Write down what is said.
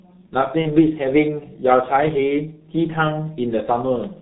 Nothing Beats having Yao Cai Hei Ji Tang in The Summer